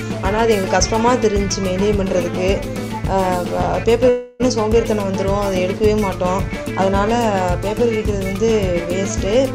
ஆனால் அது எங்களுக்கு கஷ்டமாக தெரிஞ்சு மெயின்டைன் பண்ணுறதுக்கு பேப்பர் சோம்பேறித்தனம் வந்துடும் அதை எடுக்கவே மாட்டோம் அதனால் பேப்பர் விற்கிறது வந்து வேஸ்ட்டு